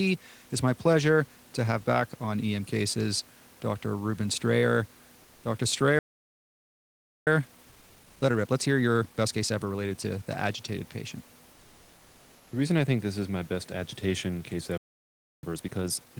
it's my pleasure to have back on EM Cases Dr. Ruben Strayer. Dr. Strayer, let it rip. Let's hear your best case ever related to the agitated patient. The reason I think this is my best agitation case ever is because